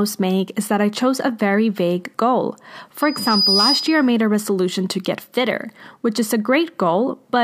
make, is that I chose a very vague goal. For example, last year I made a resolution to get fitter, which is a great goal,